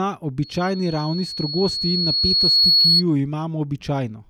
na običajni ravni strogosti in napetosti, ki ju imam običajno.